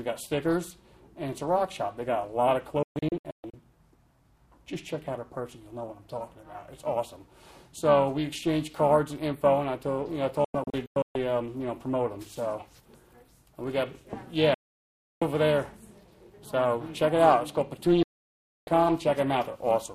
got stickers, and it's a rock shop. They got a lot of clothing, and just check out her purse, and you'll know what I'm talking about. It's awesome. So we exchanged cards and info, and I told you know I told them that we'd totally um, you know promote them. So we got yeah over there. So check it out. It's called PetuniaRocks.com. Check them out. They're awesome.